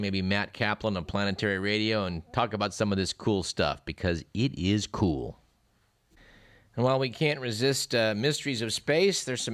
maybe Matt Kaplan of Planetary Radio, and talk about some of this cool stuff because it is cool. And while we can't resist uh, mysteries of space, there's some